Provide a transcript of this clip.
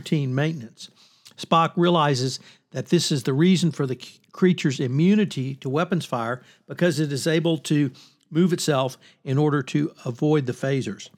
routine maintenance. Spock realizes that this is the reason for the creature's immunity to weapons fire because it is able to move itself in order to avoid the phasers.